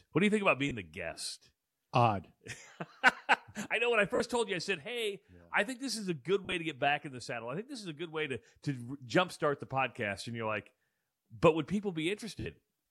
What do you think about being the guest? Odd. I know when I first told you, I said, "Hey, yeah. I think this is a good way to get back in the saddle. I think this is a good way to to jumpstart the podcast." And you're like, "But would people be interested?"